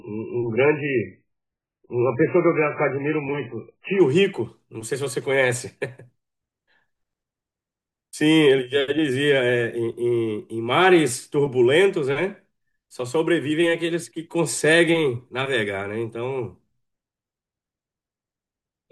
um- um grande, uma pessoa que eu, gra- que eu admiro muito, Tio Rico. Não sei se você conhece. Sim, ele já dizia, é, em, em- em mares turbulentos, né? Só sobrevivem aqueles que conseguem navegar, né? Então,